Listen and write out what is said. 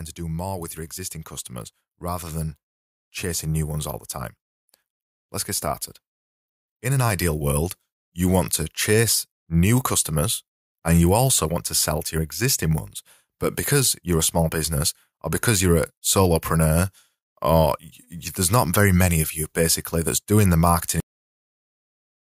to do more with your existing customers rather than chasing new ones all the time? Let's get started. In an ideal world, you want to chase new customers and you also want to sell to your existing ones. But because you're a small business or because you're a solopreneur or you, there's not very many of you basically that's doing the marketing